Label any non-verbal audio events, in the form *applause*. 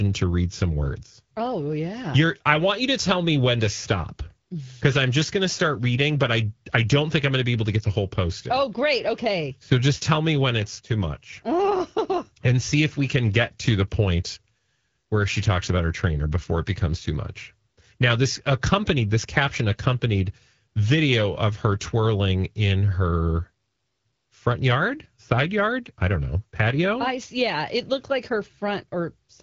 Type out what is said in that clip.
to read some words? Oh yeah. You're, I want you to tell me when to stop because I'm just going to start reading, but I I don't think I'm going to be able to get the whole post. In. Oh, great. Okay. So just tell me when it's too much, *laughs* oh. and see if we can get to the point where she talks about her trainer before it becomes too much. Now, this accompanied this caption accompanied video of her twirling in her front yard, side yard. I don't know patio. I, yeah, it looked like her front or